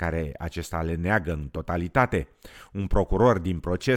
care acesta le neagă în totalitate. Un procuror din proces